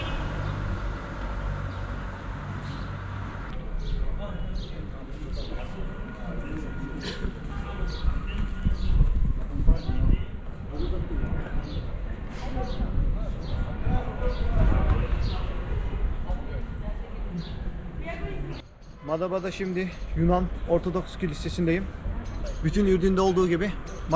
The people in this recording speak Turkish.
Madaba'da şimdi Yunan Ortodoks Kilisesi'ndeyim. Bütün Ürdün'de olduğu gibi